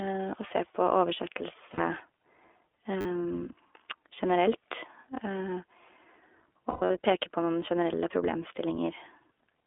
og se på oversettelse generelt og e peker på noen generelle problemstillinger